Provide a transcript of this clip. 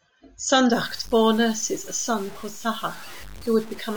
Sanducht bore Nerses a son called Sahak, who would become